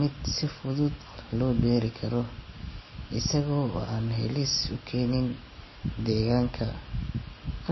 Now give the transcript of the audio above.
mid si fudud loo beeri karo. Isagoo waan heli sukeenin deegaanka.